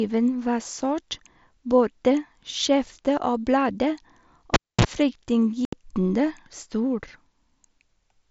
var sort, både skjeftet og bladet, fryktinngytende stor.